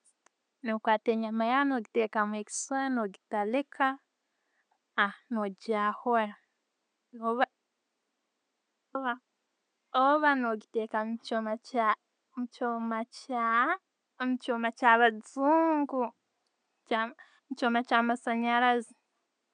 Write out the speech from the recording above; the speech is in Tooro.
no'kwata enyama yaawe, no'gi tekamu ekisuura, Ogitaliika no gyahura orba no giteka mukyoma kyabajungu, mukyoma e'kyamasanyarazi.